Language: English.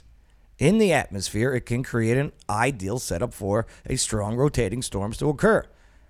in the atmosphere, it can create an ideal setup for a strong rotating storms to occur.